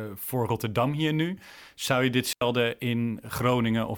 voor Rotterdam hier nu. Zou je ditzelfde in Groningen of